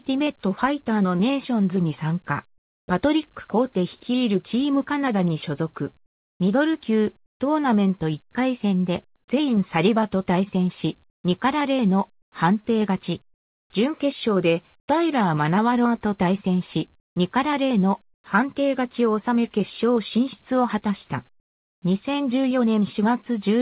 ティメット・ファイターのネーションズに参加。パトリック・コーテ率いるチームカナダに所属。ミドル級、トーナメント1回戦で、ゼイン・サリバと対戦し、2から0の判定勝ち。準決勝で、タイラー・マナワロアと対戦し、2から0の判定勝ちを収め決勝進出を果たした。2014年4月16